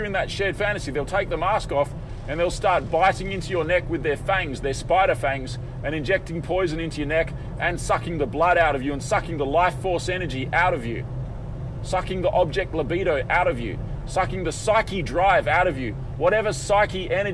you're in that shared fantasy, they'll take the mask off and they'll start biting into your neck with their fangs, their spider fangs, and injecting poison into your neck and sucking the blood out of you and sucking the life force energy out of you, sucking the object libido out of you, sucking the psyche drive out of you. Whatever psyche energy